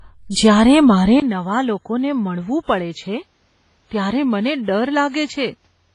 જ્યારે મારે નવા લોકોને મળવું પડે છે, ત્યારે મને ડર લાગે છે.